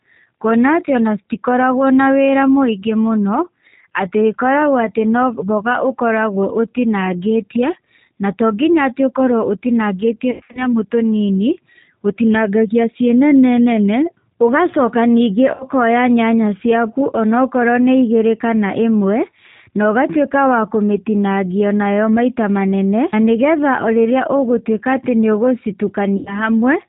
kuona atĩ ona citikoragwo na wĩra mũingĩ mũno, atĩ ĩkoragwo atĩ no mboga ũkoragwo ũtinangĩtie, na to nginya atĩ ũkorwo utinangĩkĩtie tũnyamũ tũnini. Ũtinangagia ciĩ nene nene ũgacoka níngĩ ũkoya nyanya ciaku ona okorwo nĩ igiri kana ĩmwe, na ugatuĩka wa kũmĩtinangia nayo maita manene na nĩgetha o rirĩa ũgũtuĩka atĩ nĩ ũgũcitukania hamwe,